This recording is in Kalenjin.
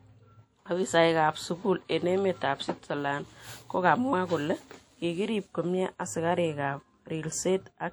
Ofisaek kap sukul eng emet ab Switzerland kokamwa kole kikirib komie asikarik kap rilset ak